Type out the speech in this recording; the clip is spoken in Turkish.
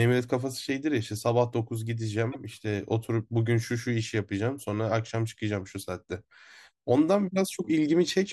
memuriyet kafası şeydir ya işte sabah 9 gideceğim işte oturup bugün şu şu işi yapacağım sonra akşam çıkacağım şu saatte. Ondan biraz çok ilgimi